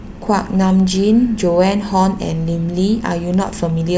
Kuak Nam Jin Joan Hon and Lim Lee are you not familiar